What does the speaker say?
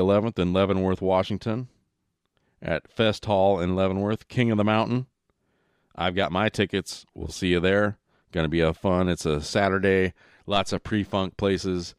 11th in Leavenworth, Washington, at Fest Hall in Leavenworth, King of the Mountain. I've got my tickets. We'll see you there. Going to be a fun. It's a Saturday. Lots of pre-funk places